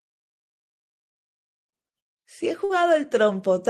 Sí he jugado el trompo,